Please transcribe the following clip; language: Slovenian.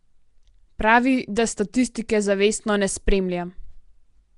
Pravi, da statistike zavestno ne spremlja.